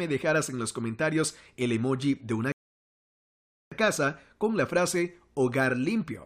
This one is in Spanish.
me dejaras en los comentarios el emoji de una casa con la frase hogar limpio,